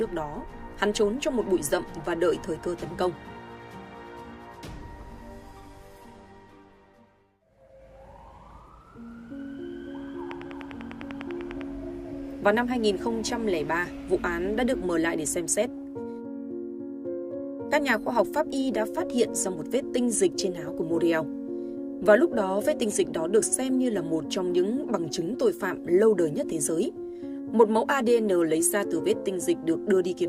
đó. Hắn trốn trong một bụi rậm và đợi thời cơ tấn công. Vào năm 2003, vụ án đã được mở lại để xem xét các nhà khoa học pháp y đã phát hiện ra một vết tinh dịch trên áo của Muriel. Và lúc đó, vết tinh dịch đó được xem như là một trong những bằng chứng tội phạm lâu đời nhất thế giới. Một mẫu ADN lấy ra từ vết tinh dịch được đưa đi kiểm